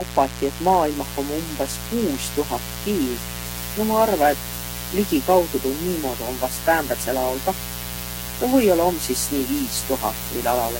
opati, et maailmah om umbõs kuus tuhat kiilt. Ma arva, et ligikaudu tuu niimoodu om vast täämbädsel aol kah. No või-ollaq om sis nii viis tuhat viil alalõ